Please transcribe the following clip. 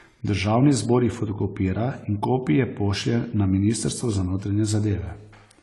Državni zbor jih fotokopira in kopije pošlje na ministrstvo za notranje zadeve.